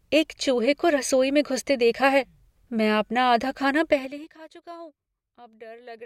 एक चूहे को रसोई में घुसते देखा है। मैं अपना आधा खाना पहले ही खा चुका हूँ। अब डर लग